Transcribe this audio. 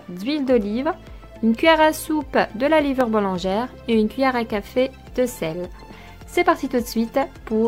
d'huile d'olive, une cuillère à soupe de la levure boulangère et une cuillère à café de sel. C'est parti tout de suite pour